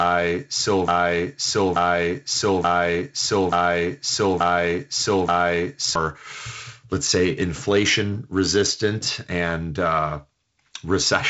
buy silver more let's say, inflation resistant and uh, recession